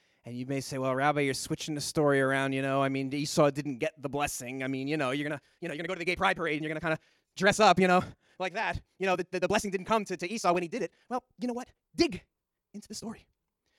And you may say, well, Rabbi, you're switching the story around. You know, I mean, Esau didn't get the blessing. I mean, you know, you're gonna, you know, you're gonna go to the gay pride parade and you're gonna kind of dress up, you know, like that. You know, the, the, the blessing didn't come to, to Esau when he did it. Well, you know what? Dig into the story.